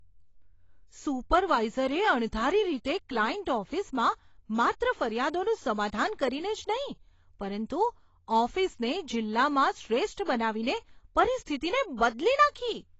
સુપરવાઇઝરે અણધારી રીતે ક્લાયન્ટ ઓફિસમાં માત્ર ફરિયાદોનું સમાધાન કરીને જ નહીં પરંતુ ઓફિસને જિલ્લામાં શ્રેષ્ઠ બનાવીને પરિસ્થિતિને બદલી નાંખી.